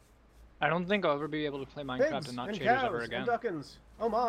I don't think I'll ever be able to play Minecraft Pigs and not cheaters ever again. And duckins. Oh my.